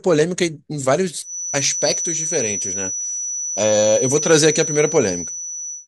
polêmica em vários aspectos diferentes, né? É, eu vou trazer aqui a primeira polêmica,